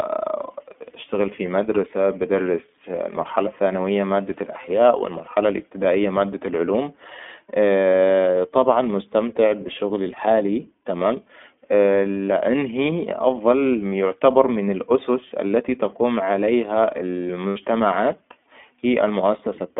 اشتغلت في مدرسة بدرس المرحلة الثانوية مادة الأحياء والمرحلة الإبتدائية مادة العلوم. طبعاً مستمتع بشغلي الحالي تمام لأن هي أفضل يعتبر من الأسس تقوم عليها المجتمعات هي المؤسسة